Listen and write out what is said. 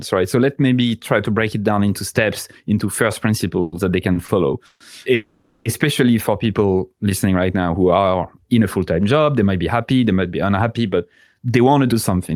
else, right? So let maybe try to break it down into steps, into first principles that they can follow, especially for people listening right now who are in a full time job. They might be happy, they might be unhappy, but they want to do something.